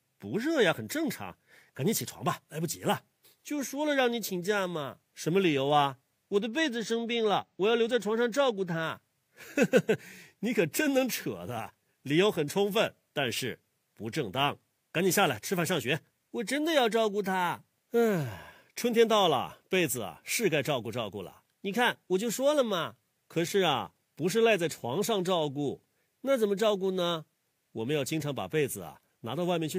不热呀，很正常。赶紧起床吧，来不及了。就说了让你请假嘛，什么理由啊？我的被子生病了，我要留在床上照顾呵，你可真能扯的，理由很充分，但是不正当。赶紧下来吃饭、上学。我真的要照顾他。唉，春天到了，被子啊是该照顾照顾了。你看，我就说了嘛。可是啊，不是赖在床上照顾，那怎么照顾呢？我们要经常把被子啊拿到外面去